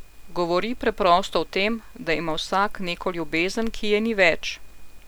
Govori preprosto o tem, da ima vsak neko ljubezen, ki je ni več.